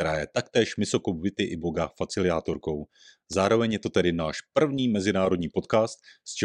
která je taktéž misokobity i boga faciliátorkou. Zároveň je to tedy náš první mezinárodní podcast, z